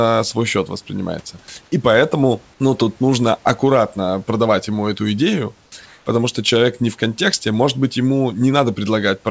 на свой счет воспринимается. И поэтому, ну, тут нужно аккуратно продавать ему эту идею, потому что человек не в контексте, может быть, ему не надо предлагать